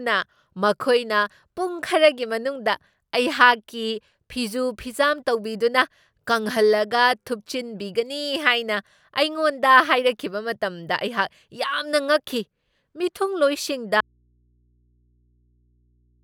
ꯃꯈꯣꯏꯅ ꯄꯨꯡ ꯈꯔꯒꯤ ꯃꯅꯨꯡꯗ ꯑꯩꯍꯥꯛꯀꯤ ꯐꯤꯖꯨ ꯐꯤꯖꯥꯝ ꯇꯧꯕꯤꯗꯨꯅ ꯀꯪꯍꯜꯂꯒ ꯊꯨꯞꯆꯤꯟꯕꯤꯒꯅꯤ ꯍꯥꯏꯅ ꯑꯩꯉꯣꯟꯗ ꯍꯥꯏꯔꯛꯈꯤꯕ ꯃꯇꯝꯗ ꯑꯩꯍꯥꯛ ꯌꯥꯝꯅ ꯉꯛꯈꯤ꯫ ꯃꯤꯊꯨꯡꯂꯣꯏꯁꯤꯡꯗ